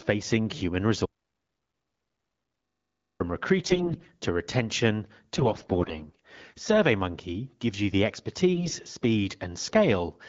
facing human resources From recruiting to retention to offboarding, SurveyMonkey gives you the expertise, speed, and scale